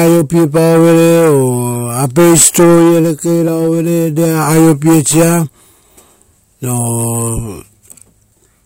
aiopiepaevere o-o. Apeisito iarare keraovere rera aiopiesia, o-